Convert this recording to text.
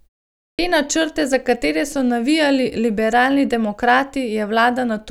Te načrte, za katere so navijali liberalni demokrati, je vlada nato